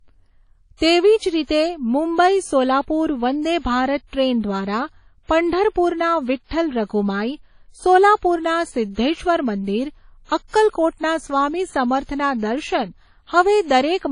તેવી જ રીતે, મુંબઈ સોલાપુર વંદે ભારત ટ્રેન દ્વારા, પંઢરપુરના વિઠ્ઠલ રઘુમાઈ, સોલાપુરના સિદ્ધેશ્વર મંદિર, અક્કલકોટના સ્વામી સમર્થના દર્શન હવે દરેક